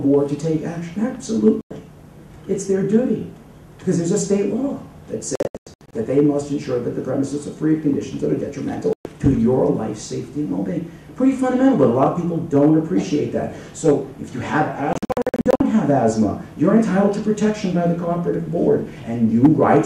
board to take action? Absolutely. It's their duty because there's a state law that says that they must ensure that the premises are free of conditions that are detrimental to your life, safety, and well-being. Pretty fundamental, but a lot of people don't appreciate that. So if you have asthma or you don't have asthma, you're entitled to protection by the cooperative board, and you write